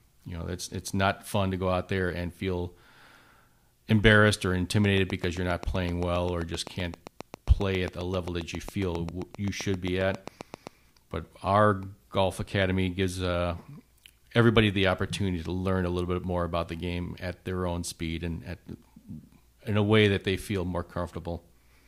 You know, it's it's not fun to go out there and feel embarrassed or intimidated because you're not playing well or just can't play at the level that you feel you should be at. But our golf academy gives uh, everybody the opportunity to learn a little bit more about the game at their own speed and at in a way that they feel more comfortable.